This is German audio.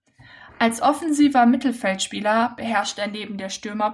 Als offensiver Mittelfeldspieler beherrscht er neben der